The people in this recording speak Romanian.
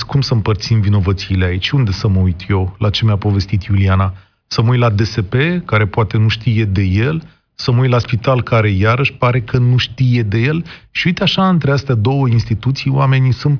cum să împărțim vinovățiile aici, unde să mă uit eu la ce mi-a povestit Iuliana, să mă uit la DSP, care poate nu știe de el, să mă uit la spital care iarăși pare că nu știe de el și uite așa între astea două instituții oamenii sunt